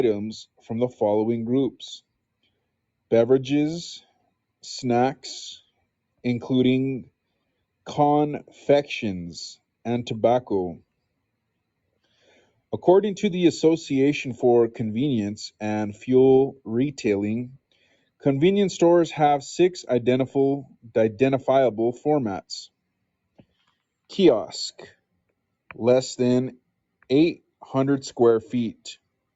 items from the following groups beverages, snacks, including confections and tobacco. According to the Association for Convenience and Fuel Retailing, convenience stores have six identifiable formats kiosk, less than 800 square feet.